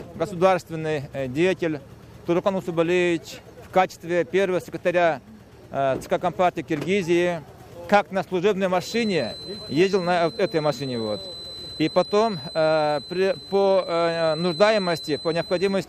государственный э, деятель Турдакан Усубалиевич в качестве первого секретаря э, ЦК Компартии Киргизии как на служебной машине ездил на этой машине. Вот. И потом э, при, по э, нуждаемости, по необходимости